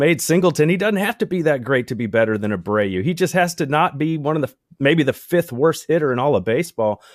made, Singleton, he doesn't have to be that great to be better than Abreu. He just has to not be one of the maybe the fifth worst hitter in all of baseball.